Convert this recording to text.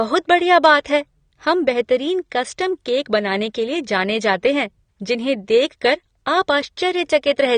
बहुत बढ़िया बात है! हम बेहतरीन कस्टम केक बनाने के लिए जाने जाते हैं जिन्हें देख कर आप आश्चर्यचकित रह